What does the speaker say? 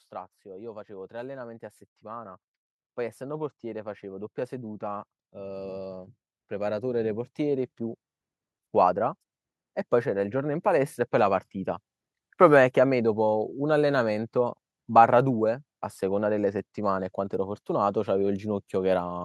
strazio. Io facevo tre allenamenti a settimana, poi essendo portiere facevo doppia seduta, eh, preparatore dei portieri più squadra, e poi c'era il giorno in palestra e poi la partita. Il problema è che a me dopo un allenamento, barra due, a seconda delle settimane e quanto ero fortunato, c'avevo il ginocchio che era